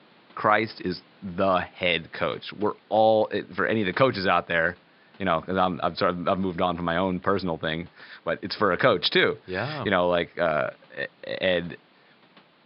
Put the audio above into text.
Christ is the head coach. We're all for any of the coaches out there, you know, because I'm I've sort of I've moved on from my own personal thing, but it's for a coach too. Yeah, you know, like uh, Ed